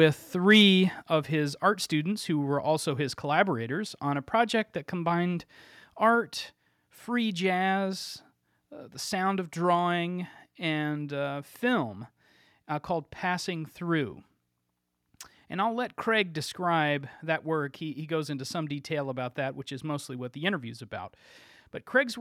with three of his art students who were also his collaborators on a project that combined art, free jazz, uh, the sound of drawing and uh, film uh, called Passing Through. And I'll let Craig describe that work. He, he goes into some detail about that, which is mostly what the interview's about. But Craig's